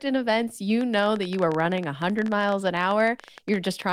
in events, you know that you are running 100 miles an hour. You're just trying